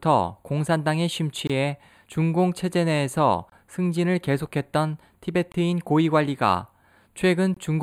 공산당의 심취에 중공 체제 내에서 승진을 계속했던 티베트인 고위 관리가 최근